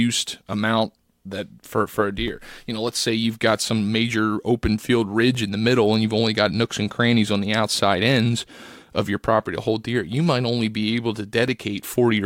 reduced amount that for for a deer. You know, let's say you've got some major open field ridge in the middle and you've only got nooks and crannies on the outside ends of your property to hold deer. You might only be able to dedicate 40 or